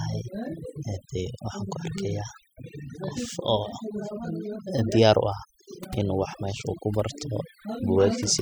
hadi waxan kuarkaya qoof oo diyar uah inu wax meshan kubarto, bugagtisa